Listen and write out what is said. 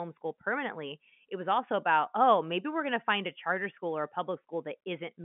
homeschool permanently. It was also about, oh, maybe we're going to find a charter school or a public school that isn't